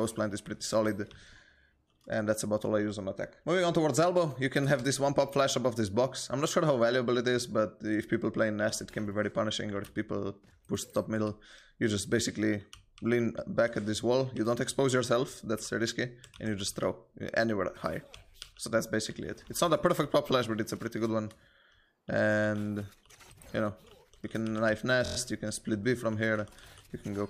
post plant is pretty solid, and that's about all I use on attack. Moving on towards elbow, you can have this one pop flash above this box. I'm not sure how valuable it is, but if people play nest, it can be very punishing, or if people push the top middle, you just basically lean back at this wall. You don't expose yourself, that's risky, and you just throw anywhere high. So that's basically it. It's not a perfect pop flash, but it's a pretty good one. And, you know, you can knife nest, you can split B from here, you can go